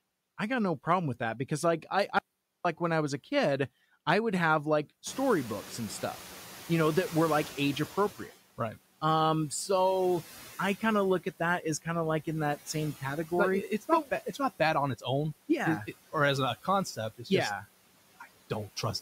I got no problem with that because like I, I like when I was a kid, I would have like storybooks and stuff, you know, that were like age appropriate. Right. Um so I kind of look at that as kind of like in that same category. But it's not but, ba- it's not bad on its own. Yeah. It, or as a concept, it's just yeah don't trust